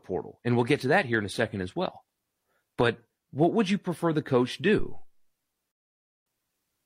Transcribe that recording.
portal. And we'll get to that here in a second as well. But what would you prefer the coach do?